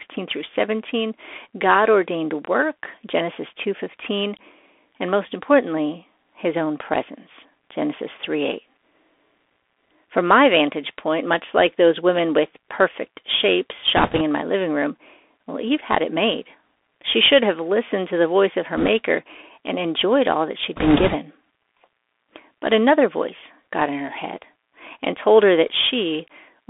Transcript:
through 17, God ordained work, Genesis 2:15, and most importantly, his own presence. Genesis 3 8. From my vantage point, much like those women with perfect shapes shopping in my living room, well, Eve had it made. She should have listened to the voice of her Maker and enjoyed all that she'd been given. But another voice got in her head and told her that she